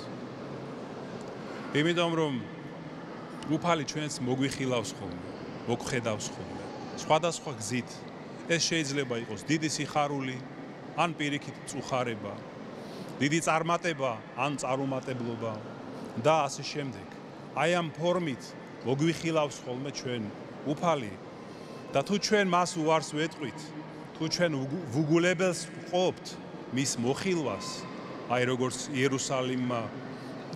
იმიტომ რომ უფალი ჩვენს მოგვიხილავს ხოლმე მოგხედავს ხოლმე სხვადასხვა გზით ეს შეიძლება იყოს დიდი სიხარული ან პირიქით წუხარება დიდი წარმატება ან წარუმატებლობა და ასე შემდეგ. აი ამ ფორმით მოგვიხილავს ხოლმე ჩვენ უფალი და თუ ჩვენ მას უარს ვეტყვით, თუ ჩვენ უგულებელს ყობთ მის მოხილვას, აი როგორც იერუსალიმმა